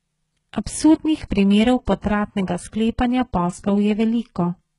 Absurdnih primerov potratnega sklepanja poslov je veliko.